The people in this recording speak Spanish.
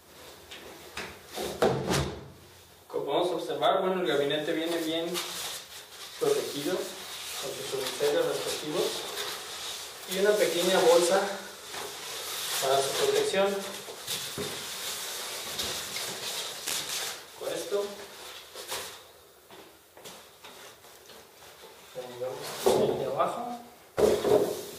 bueno, el gabinete viene bien protegido con sus utensilios respectivos y una pequeña bolsa para su protección. Con esto. El de abajo.